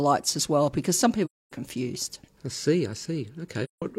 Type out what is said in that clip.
highlights as well, because some people confused. I see, I see. Okay, what,